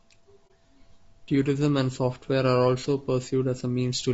Tourism and software are also pursued as a means to